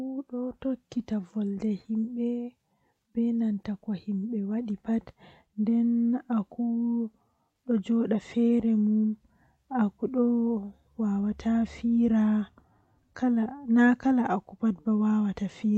ceede mi